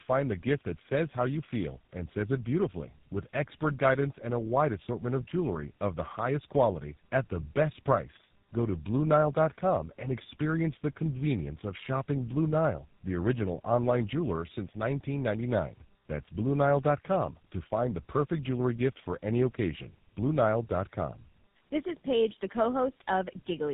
find the gift that says how you feel and says it beautifully with expert guidance and a wide assortment of jewelry of the highest quality at the best price. Go to BlueNile.com and experience the convenience of shopping Blue Nile, the original online jeweler since 1999. That's BlueNile.com to find the perfect jewelry gift for any occasion. BlueNile.com. This is Paige, the co host of Giggly